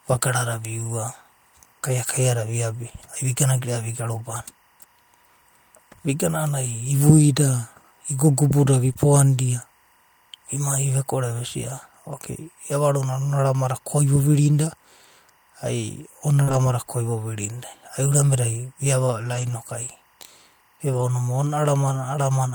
Vagarada viua. kaia da viabi. ai vigana gerea vigana robana vigana a’ananai ivuida. igugubu da vi poanida. vimai a’anana ai veko ore vesia. iavaruna a’anana ana rama da ko vu virinidia. ainonina rame da koi voviririna. Ai urame da viava lain nai noku ai vevaonimai. onina, a’a rama na a’a rame na